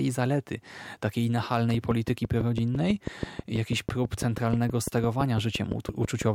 i zalety takiej nachalnej polityki prorodzinnej, jakichś prób centralnego sterowania życiem uczuciowym